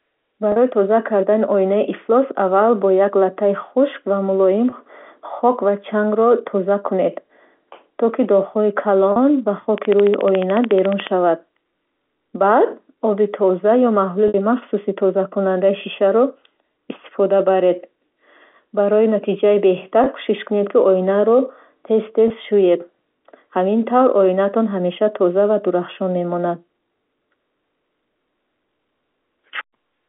Барои тоза кардани оинаи ифлос, аввал бо як латтаи хушк ва мулоим хок ва чангро тоза кунед, то ки доғҳои калон ва хоки рӯи оина берун шаванд. Баъд, оби тоза ё маҳлули махсуси тозакунандаи шишаро истифода баред. Барои натиҷаи беҳтар, кӯшиш кунед оинаро тез-тез шӯед.